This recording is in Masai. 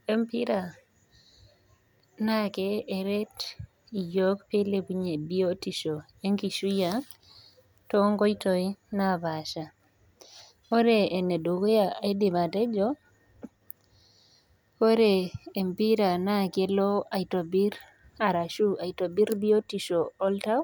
empira naa keret yiook eilepunye biotisho enkishui ang too nkoitoi napaasha. Ore enedukuya aidim atejo ore empira naa kelo aitobir biotisho oltau,